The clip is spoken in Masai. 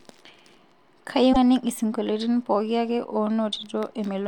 kayieu naning' isingolioitin pooki ake oonotito emeloni